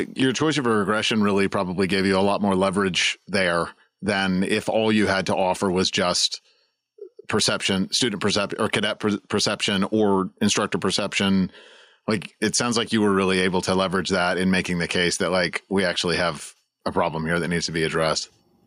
your choice of a regression really probably gave you a lot more leverage there than if all you had to offer was just perception, student perception, or cadet per- perception, or instructor perception. Like it sounds like you were really able to leverage that in making the case that like we actually have a problem here that needs to be addressed.